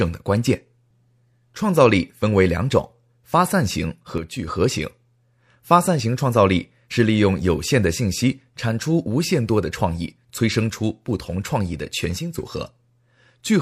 胜的关键。创造力分为两种：发散型和聚合型。发散型创造力是利用有限的信息产出无限多的创意，催生出不同创意的全新组合；聚